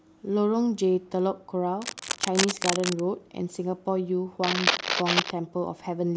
Lorong J Telok Kurau Chinese Garden Road and Singapore Yu Huang Gong Temple of Heavenly